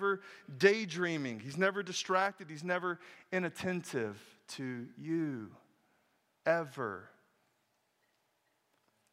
never daydreaming, he's never distracted, he's never inattentive to you, ever.